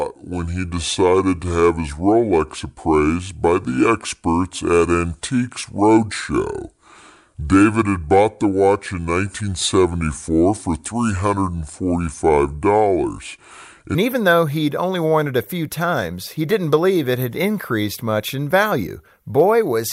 when he decided to have his Rolex appraised by the experts at Antiques Roadshow. David had bought the watch in 1974 for $345, and even though he'd only worn it a few times, he didn't believe it had increased much in value Boy, was